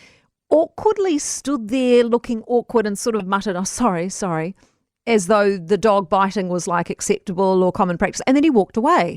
awkwardly stood there looking awkward and sort of muttered, Oh, sorry, sorry, as though the dog biting was like acceptable or common practice. And then he walked away.